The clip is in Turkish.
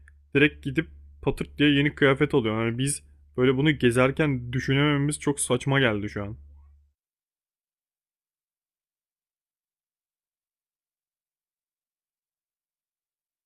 Direkt gidip patırt diye yeni kıyafet alıyorsun. Yani biz böyle bunu gezerken düşünemememiz çok saçma geldi şu an.